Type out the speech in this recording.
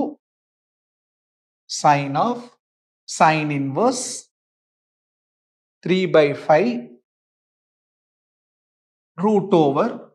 sine of sine inverse 3 by 5 root over